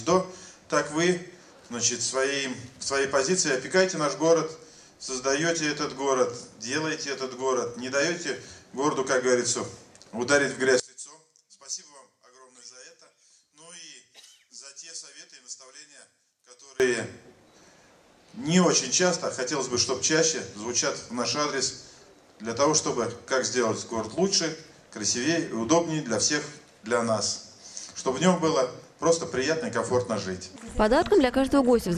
гнездо, так вы, значит, своей, своей позиции опекайте наш город, создаете этот город, делаете этот город, не даете городу, как говорится, ударить в грязь лицо. Спасибо вам огромное за это. Ну и за те советы и наставления, которые не очень часто, а хотелось бы, чтобы чаще звучат в наш адрес, для того, чтобы как сделать город лучше, красивее и удобнее для всех для нас, чтобы в нем было просто приятно и комфортно жить. Подарком для каждого гостя в